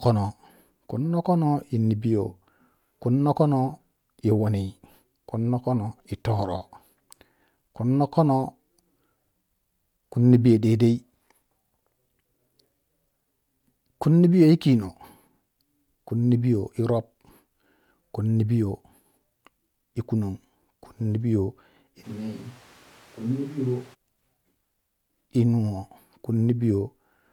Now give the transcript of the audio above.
nokono, kunnokono yi nibiyo, kunnokono yi wuni, kunnokono yi toro, kun nokoko kunnibiyo daidai, kunnibiyo yi kino, kunnibiyo yi rop, kunnibiyo yi kunon, kunnibiyo yi nii, kinnibiyo yi nuwo, kunnibiyo yi nokono.